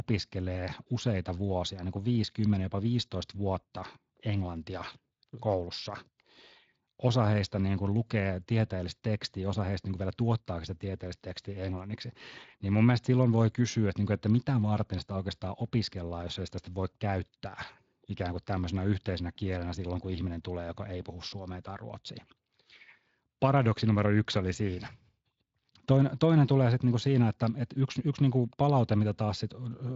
opiskelee useita vuosia, niin kuin 50, jopa 15 vuotta englantia koulussa. Osa heistä niin kuin lukee tieteellistä tekstiä, osa heistä niin kuin vielä tuottaa sitä tieteellistä tekstiä englanniksi. Niin mun mielestä silloin voi kysyä, että, niin kuin, että mitä varten sitä oikeastaan opiskellaan, jos ei sitä, voi käyttää ikään kuin tämmöisenä yhteisenä kielenä silloin, kun ihminen tulee, joka ei puhu suomea tai ruotsia. Paradoksi numero yksi oli siinä – Toinen, toinen tulee sitten niinku siinä, että et yksi, yksi niinku palaute, mitä taas sit